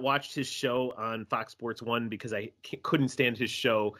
watched his show on Fox Sports One because I couldn't stand his show